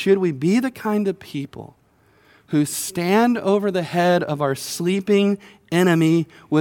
Should we be the kind of people who stand over the head of our sleeping enemy with